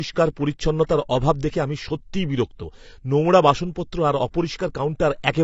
পরিষ্কার পরিচ্ছন্নতার অভাব দেখে আমি সত্যিই বিরক্ত। নোংরা বাসনপত্র আর অপরিষ্কার কাউন্টার